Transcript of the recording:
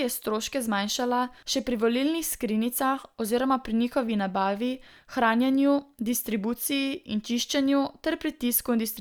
je stroške zmanjšala še pri volilnih skrinjicah oziroma pri njihovi nabavi, hranjenju, distribuciji in čiščenju ter pri tisku in